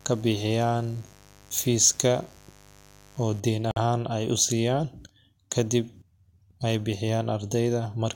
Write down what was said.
bixiyaan fiiska kadib aay bixiyaan ardeyda